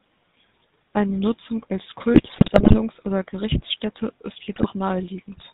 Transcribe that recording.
Eine Nutzung als Kult-, Versammlungs- oder Gerichtsstätte ist jedoch naheliegend.